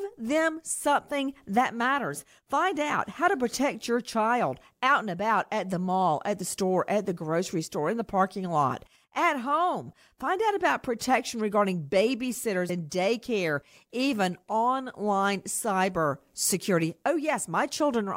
them something that matters. Find out how to protect your child out and about at the mall, at the store, at the grocery store, in the parking lot at home. Find out about protection regarding babysitters and daycare, even online cyber security. Oh, yes, my children are